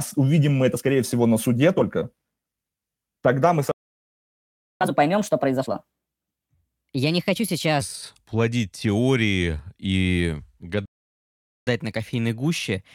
увидим мы это, скорее всего, на суде только, тогда мы сразу поймем, что произошло. Я не хочу сейчас плодить теории и гадать на кофейной гуще,